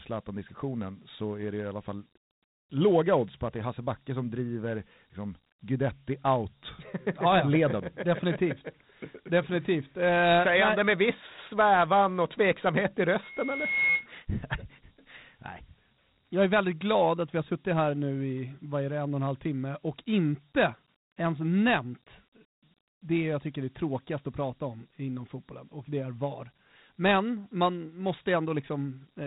Zlatan-diskussionen så är det i alla fall låga odds på att det är Hasse Backe som driver liksom, Gudetti out-leden. Ja, ja. Definitivt. Definitivt. Eh, Säger han det med viss svävan och tveksamhet i rösten eller? nej. Jag är väldigt glad att vi har suttit här nu i, vad är det, en och en halv timme och inte ens nämnt det jag tycker är tråkigast att prata om inom fotbollen och det är VAR. Men man måste ändå liksom, eh,